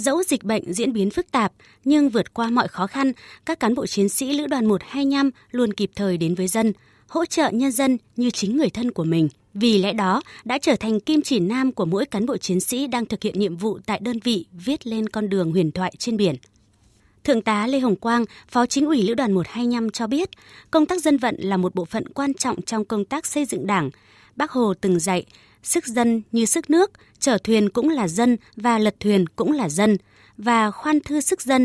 dẫu dịch bệnh diễn biến phức tạp, nhưng vượt qua mọi khó khăn, các cán bộ chiến sĩ Lữ đoàn 125 luôn kịp thời đến với dân, hỗ trợ nhân dân như chính người thân của mình. Vì lẽ đó đã trở thành kim chỉ nam của mỗi cán bộ chiến sĩ đang thực hiện nhiệm vụ tại đơn vị viết lên con đường huyền thoại trên biển. Thượng tá Lê Hồng Quang, Phó Chính ủy Lữ đoàn 125 cho biết, công tác dân vận là một bộ phận quan trọng trong công tác xây dựng Đảng. Bác Hồ từng dạy, sức dân như sức nước, chở thuyền cũng là dân và lật thuyền cũng là dân, và khoan thư sức dân